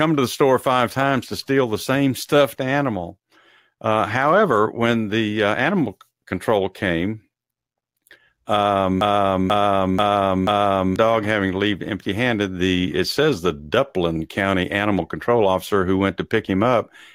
come to the store five times to steal the same stuffed animal. Uh, however, when the uh, animal control came, um, dog having to leave empty handed, the it says the Duplin County animal control officer who went to pick him up